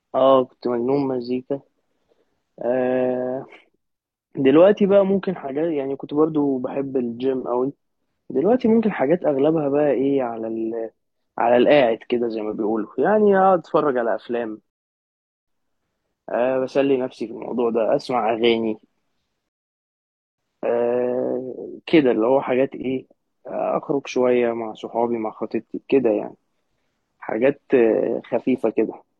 اه كنت مجنون مزيكا آه دلوقتي بقى ممكن حاجات يعني كنت برضو بحب الجيم قوي دلوقتي ممكن حاجات اغلبها بقى ايه على ال... على القاعد كده زي ما بيقولوا يعني اقعد اتفرج على افلام آه بسلي نفسي في الموضوع ده اسمع اغاني آه كده اللي هو حاجات ايه آه، اخرج شوية مع صحابي مع خطيبتي كده يعني حاجات آه، خفيفة كده